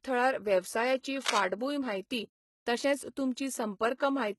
वेवसायाची फाटभूंय म्हायती, तशेंच तुमची संपर्क म्हायती